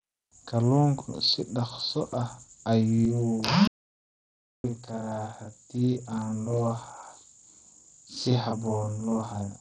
Kalluunka si dhakhso ah ayuu karaa haddii aan si habboon loo